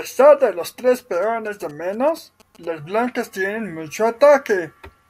pesar de los tres peones de menos, las blancas tienen mucho ataque.